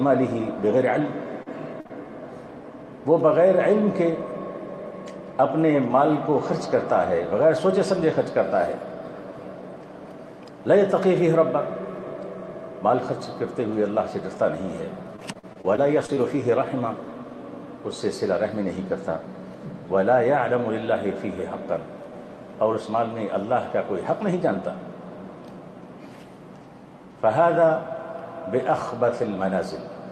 مَالِهِ بِغِرِ ہی بغیر علم وہ بغیر علم کے اپنے مال کو خرچ کرتا ہے بغیر سوچے سمجھے خرچ کرتا ہے لئے تقیف ربا مال خرچ کرتے ہوئے اللہ سے ڈرتا نہیں ہے وَلَا يَصِلُ ہے رحمٰن اس سے صلح رحمی نہیں کرتا وَلَا يَعْلَمُ لِلَّهِ فِيهِ حَقًا اور اس مال میں اللہ کا کوئی حق نہیں جانتا فَهَذَا بِأَخْبَثِ الْمَنَازِلِ